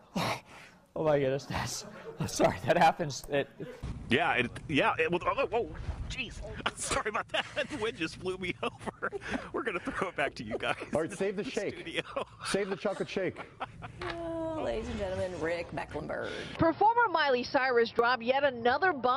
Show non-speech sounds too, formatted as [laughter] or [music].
Oh, my goodness. That's, I'm sorry, that happens. It, yeah, it, yeah. It, oh, whoa, oh, jeez. I'm sorry about that. [laughs] The wind just blew me [laughs] over. We're going to throw it back to you guys. All right, save the, the shake. Studio. Save the chocolate shake ladies and gentlemen, Rick Mecklenburg. Performer Miley Cyrus dropped yet another